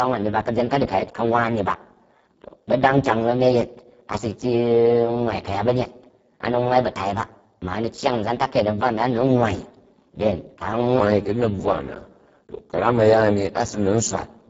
nwai ni ba, ka̱byen ka di ka yet ka̱nwaan ni ba. To agbodang kyang nu nu a̱mi a̱ yet, a si nvwivai kayat ba̱nyet, a ni nwanai ba tai ba, ma ami cyang nzan takai na̱bvwa ami a ni ninwnai than ku a nwwa u ngbvwu na to ka̱ram a̱ya ami, a si ni u swat,